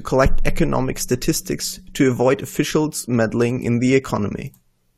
collect economic statistics to avoid officials meddling in the economy.